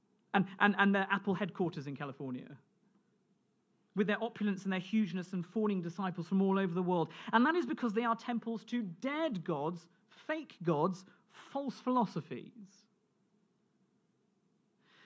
and, and, and their Apple headquarters in California. With their opulence and their hugeness and fawning disciples from all over the world. And that is because they are temples to dead gods, fake gods, false philosophies.